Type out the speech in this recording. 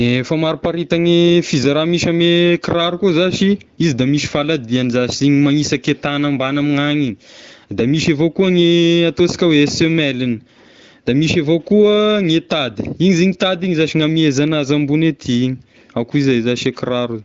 Ny famariparitany ny firaza misy ame kiraro koa zashy, izy da misy faladihany zashy igny manisaky e tagny ambany ame ny agny igny, da misy avao koa ny ataonsika hoe semeligny, da misy avao koa gne tady, izy igny tady igny zashy no hamehezana azy ambony ety igny, ao koa zay zashy e kiraro.